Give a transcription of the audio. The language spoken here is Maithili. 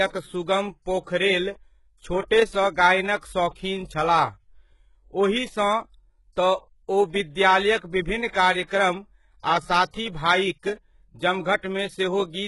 सुगम पोखरेल छोटेसँ गायनक सौखिन छलाह, ओहीसँ तऽ ओ विद्यालयक विभिन्न कार्यक्रम आ साथीभाइक जमघटमे सेहो गीत